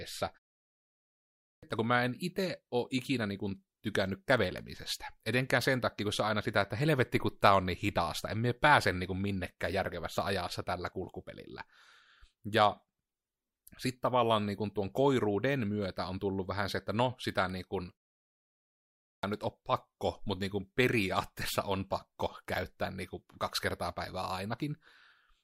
että kun mä en itse ole ikinä niin kuin tykännyt kävelemisestä. Etenkään sen takia, kun se aina sitä, että helvetti kun tämä on niin hitaasta, me pääse niin kuin minnekään järkevässä ajassa tällä kulkupelillä. Ja sitten tavallaan niin kuin tuon koiruuden myötä on tullut vähän se, että no sitä niin kuin, nyt ole pakko, mutta niin kuin periaatteessa on pakko käyttää niin kuin kaksi kertaa päivää ainakin.